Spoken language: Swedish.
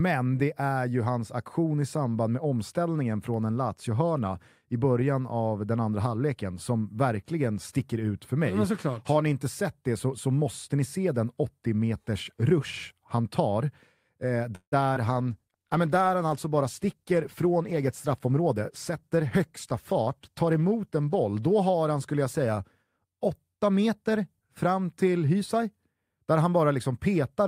men det är ju hans aktion i samband med omställningen från en Lazio-hörna i början av den andra halvleken som verkligen sticker ut för mig. Ja, har ni inte sett det så, så måste ni se den 80 meters rush han tar, eh, där han Ja, men där han alltså bara sticker från eget straffområde, sätter högsta fart, tar emot en boll. Då har han, skulle jag säga, åtta meter fram till Hysaj. Där han bara liksom petar